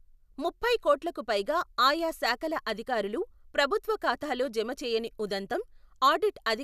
ముప్పై కోట్లకుపైగా, ఆయా శాఖల అధికారులు ప్రభుత్వ ఖాతాలో జమ చేయని ఉదంతం, ఆడిట్